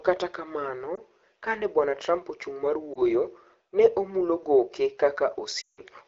kata kamano kane Bwana Trump ochung' mar wuoyo ,ne moulo goke kaka osiep